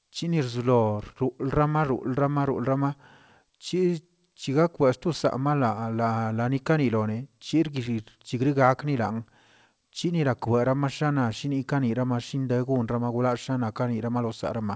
chini zlorx wlramarrur ramarur lrama chi chigakwa sto samala la lanicalinone chirgui xig chigrigak nilaa chinirakweram shanash shiniramashin regonrrama wrash nakirana malosarama,